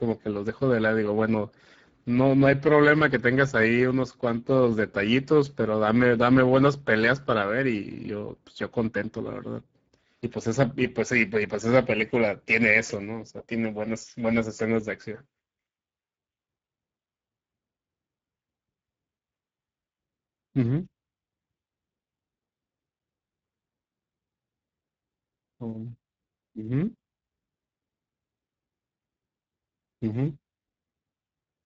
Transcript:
como que los dejo de lado, digo, bueno, no, no hay problema que tengas ahí unos cuantos detallitos, pero dame, dame buenas peleas para ver y yo, pues yo contento, la verdad. Y pues esa, y pues sí, pues- y pues esa película tiene eso, ¿no? O sea, tiene buenas, buenas escenas de acción. Ujú. Oh. Ujú, ujú,